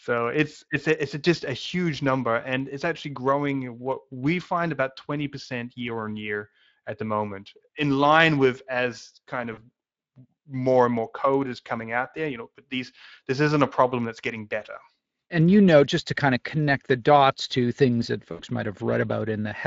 so it's it's a, it's a, just a huge number, and it's actually growing. What we find about twenty percent year on year at the moment, in line with as kind of more and more code is coming out there. You know, but these this isn't a problem that's getting better. And you know, just to kind of connect the dots to things that folks might have read about in the